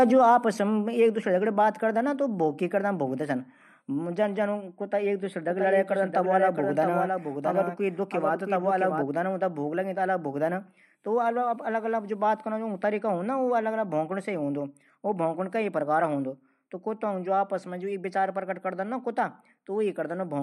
जू आपस मा जू एक दूशरा दगड बात करदा न त भौंकी कर दन। ऊंक भौकण भी अलग अलग हूंद जब लडै कर दन तब अलग भोंकद ना अगर दुखी छन त अलग भौंकदन। भूख लगीं द अलग भौकदन। ऊंक बात कनौ तरीक जू हूदू ऊ भोंकुण